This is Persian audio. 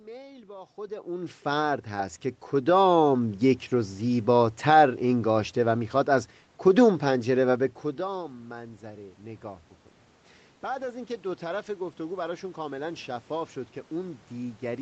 میل با خود اون فرد هست که کدام یک رو زیباتر انگاشته و میخواد از کدوم پنجره و به کدام منظره نگاه بکنه بعد از اینکه دو طرف گفتگو براشون کاملا شفاف شد که اون دیگری